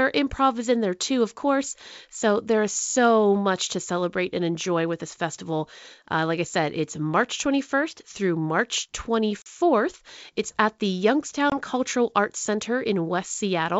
Improv is in there too, of course. So there is so much to celebrate and enjoy with this festival. Uh, like I said, it's March 21st through March 24th. It's at the Youngstown Cultural Arts Center in West Seattle.